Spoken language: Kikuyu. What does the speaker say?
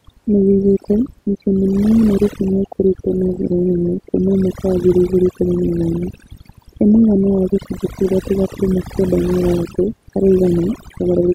Nĩyugĩte "Mũcĩĩ mũnene wa Nairobi nĩũkũrĩte na njĩra nene kuma mwaka wa ngiri igĩrĩ ikũmi na ithano, he mũigana wa gĩcunjĩ kĩa ithatũ gaturumo Kenda na ithathatũ harĩ igana ũgarũrũku